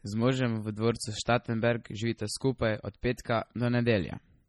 z možem v dvorcu Štatenberg skupaj živita od petka do nedelje.